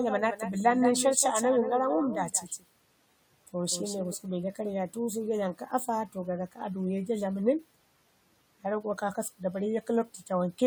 ka dlama naa bəlan nən, sharci aa nawin gara wum daari. To shine gusku be ja karyatu su ja dlamu kə afa, to gaza kə adauwu ye ja dlamu nən, ja roko kaakasku da bari ja ke lakwtu tawanke